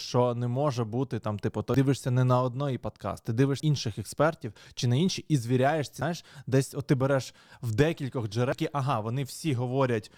що не може бути там, типу, то дивишся не на одної подкаст, ти дивишся інших експертів чи на інші, і звіряєш ці Знаєш, десь от ти береш в декількох джерелах такі, ага, вони всі говорять